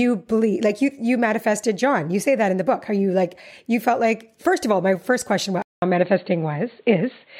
believe, like you you manifested John? You say that in the book. How you like you felt like? First of all, my first question around manifesting was is,